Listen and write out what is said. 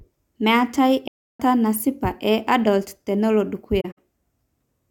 meetae embata nasipa e adult Aml tenelo dukya.